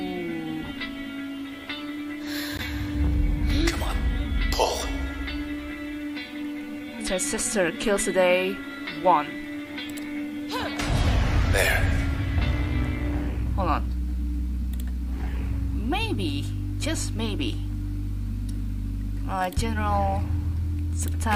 people. It's her sister kills day one. There. Hold on. Maybe, just maybe. Uh, general